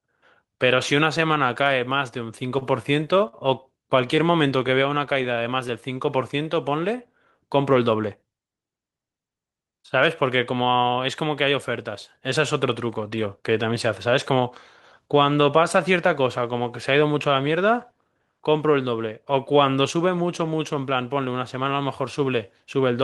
Pero si una semana cae más de un 5% o cualquier momento que vea una caída de más del 5%, ponle, compro el doble. ¿Sabes? Porque como es como que hay ofertas. Ese es otro truco, tío, que también se hace. ¿Sabes? Como cuando pasa cierta cosa, como que se ha ido mucho a la mierda, compro el doble. O cuando sube mucho, mucho, en plan, ponle una semana a lo mejor sube, sube el